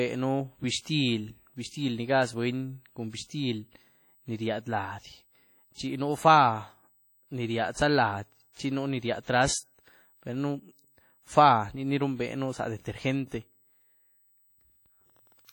runbën bixthily, bixthily ni gáz büny cun bixthily ni ríahdy lády chi núzá faah ni ríahdy lady chi nú ni ríahdy trast´. faah ni ni runbeën za detergente.